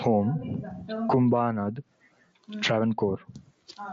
Home, Kumbanad, Travancore.